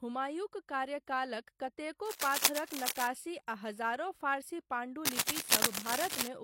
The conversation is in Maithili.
हुमायूँक कार्यकालक कतेको पाथरक नक्काशी आ हजारो फारसी पाण्डुलिपिसभ भारतमे